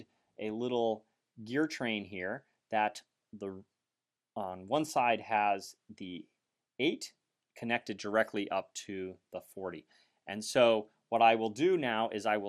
a little gear train here that the on one side has the 8 connected directly up to the 40. And so what I will do now is I will